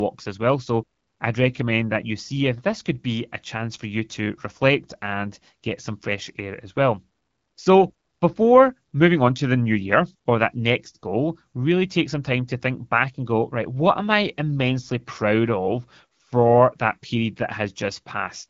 walks as well. So I'd recommend that you see if this could be a chance for you to reflect and get some fresh air as well. So before moving on to the new year or that next goal, really take some time to think back and go, right, what am I immensely proud of for that period that has just passed?